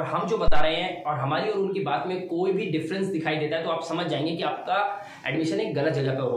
हम जो बता रहे हैं और हमारी और उनकी बात में कोई भी डिफरेंस दिखाई देता है तो आप समझ जाएंगे कि आपका एडमिशन एक गलत जगह पर हो